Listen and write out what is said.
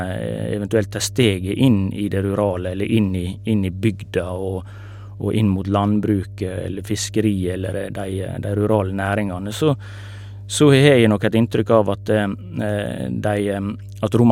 eventuelt tar steget inn i det rurale eller inn i inn i bygda og og inn mot landbruket eller fiskeriet eller de de rurale næringene, så så har jeg nok et inntrykk av at de at